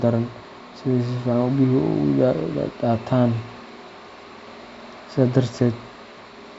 daran, sida